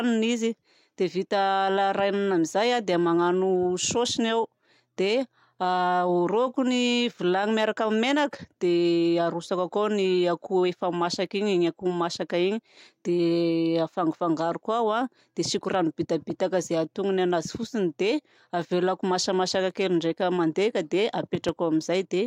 ranony izy dia vita ala ranony amin'izay dia magnano saosiny aho dia orohako ny vilany miaraka amin'ny menaka. Dia arotsakako akao ny akoho efa masaka igny igny akoho masaka igny dia hafangafangaroko ao dia asiako rano bitabitaka zay antonona anazy fotsiny dia avelako masamasaka kely ndraika mandeka dia apetrako amin'izay dia